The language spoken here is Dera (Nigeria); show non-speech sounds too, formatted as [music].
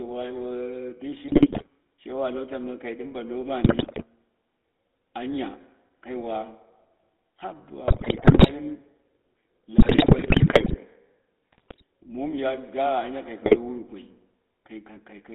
wa [unintelligible] bishimi, she wa to tammo kai ɗɨm bo lo mama anya kai wa, habba kai konghai ɗim lahi woi kaiyu, mu muya dagha dagha anya kai kara wuru koi, kai kai kai